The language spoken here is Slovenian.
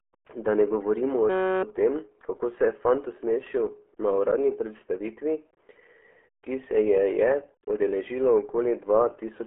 Da ne govorimo o tem, kako se je fant osmešil na uradni predstavitvi, ki se je je udeležilo okoli dva tisoč